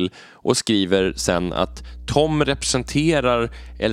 och skriver sen att Tom representerar, eller